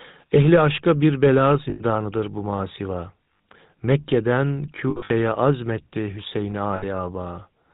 Ehli aşka bir bela zindanıdır bu masiva. Mekke'den Küfe'ye azmetti Hüseyin Ali Aba.